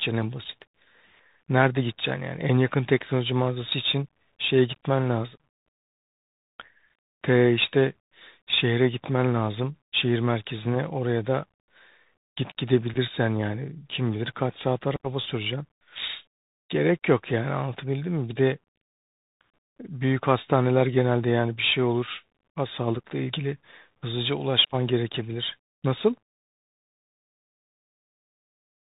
gideceksin en basit. Nerede gideceksin yani? En yakın teknoloji mağazası için şeye gitmen lazım. T işte şehre gitmen lazım. Şehir merkezine oraya da git gidebilirsen yani kim bilir kaç saat araba süreceksin. Gerek yok yani anlatabildim mi? Bir de büyük hastaneler genelde yani bir şey olur. Ha, sağlıkla ilgili hızlıca ulaşman gerekebilir. Nasıl?